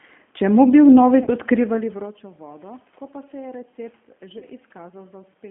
Čemu bi vnovič odkrivali vročo vodo, ko pa se je recept že izkazal za